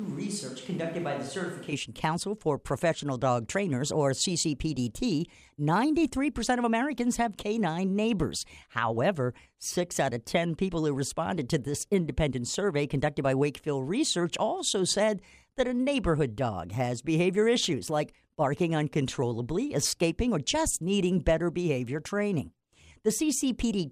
research conducted by the Certification Council for Professional Dog Trainers, or CCPDT, 93% of Americans have canine neighbors. However, six out of 10 people who responded to this independent survey conducted by Wakefield Research also said that a neighborhood dog has behavior issues like barking uncontrollably, escaping, or just needing better behavior training. The CCPDT